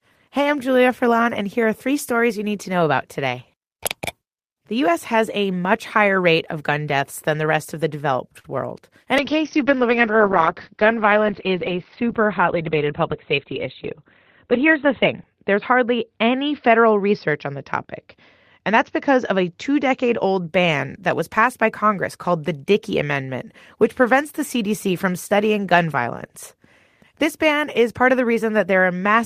Hey, I'm Julia Furlan, and here are three stories you need to know about today. The US has a much higher rate of gun deaths than the rest of the developed world. And in case you've been living under a rock, gun violence is a super hotly debated public safety issue. But here's the thing there's hardly any federal research on the topic. And that's because of a two decade old ban that was passed by Congress called the Dickey Amendment, which prevents the CDC from studying gun violence. This ban is part of the reason that there are massive